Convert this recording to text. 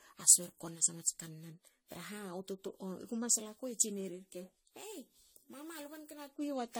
aswer ko nas a mats kannan traha u tutu. gu masla ke tsini rke,"ei mama alu bani kna kuwa